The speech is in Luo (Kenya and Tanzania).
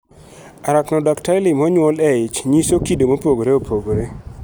Arachnodactyly monyuol e ich nyiso kido mopogore opogore.